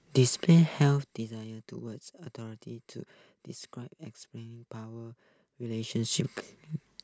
display healthy designer towards authority to describle power relations